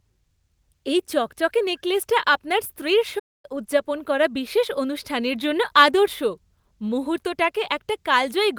এই চকচকে নেকলেসটা আপনার স্ত্রীর উদযাপন করা বিশেষ অনুষ্ঠানের জন্য আদর্শ, মুহূর্তটাকে একটা কালজয়ী